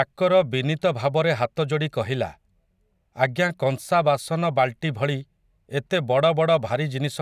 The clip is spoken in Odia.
ଚାକର ବିନୀତ ଭାବରେ ହାତଯୋଡ଼ି କହିଲା, ଆଜ୍ଞା କଂସା ବାସନ ବାଲ୍ଟି ଭଳି ଏତେ ବଡ଼ ବଡ଼ ଭାରି ଜିନିଷକୁ